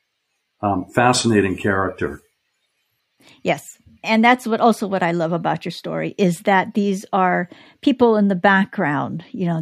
Um, fascinating character. Yes and that's what also what I love about your story is that these are people in the background. You know,